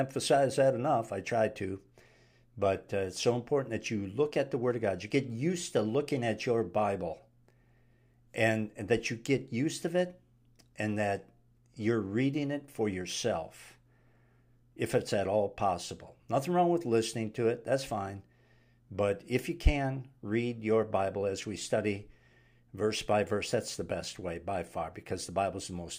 emphasize that enough. I try to. But uh, it's so important that you look at the Word of God. You get used to looking at your Bible and, and that you get used to it and that you're reading it for yourself, if it's at all possible. Nothing wrong with listening to it, that's fine. But if you can, read your Bible as we study verse by verse. That's the best way by far because the Bible is the most